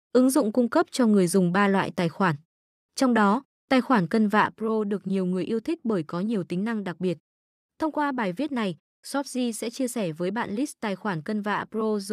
Ứng dụng cung cấp cho người dùng 3 loại tài khoản. Trong đó, tài khoản Cân vạ Pro được nhiều người yêu thích bởi có nhiều tính năng đặc biệt. Thông qua bài viết này, Shopji sẽ chia sẻ với bạn list tài khoản Cân vạ Pro